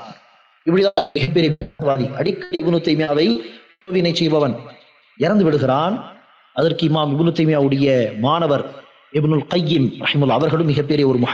இப்படிதான் மிகப்பெரிய விதாத்துவாதி அடிக்கடி இபுனு தைமியாவை நோவினை செய்பவன் இறந்து விடுகிறான் அதற்கு இமாம் இபுனு தைமியாவுடைய மாணவர் இபுனுல் கையீம் ரஹிமுல் அவர்களும் மிகப்பெரிய ஒரு